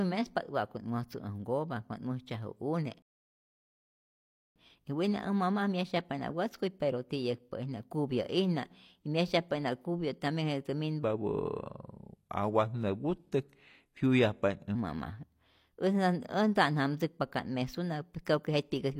mespa't wa'ku't wäjtzu äj nkopajk, wa't wäjtzyaju une', wina' äj mama' myesyajpa'ijna wätzkuy, pero ti'yäkpä'ijna kupyä'ijna, myesyajpa'ijna kyupyä' tambien jetä minpapä ää awat näput'täk, jyuyajpa'ijna äj mama', äj äj nta'at jamtzäkpa ka't mesuna, creo que jetpi'kä't